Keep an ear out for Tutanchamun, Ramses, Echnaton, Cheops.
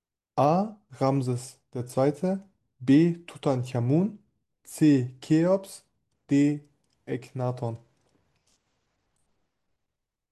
A. Ramses der Zweite, B. Tutanchamun, C. Cheops, D. Echnaton.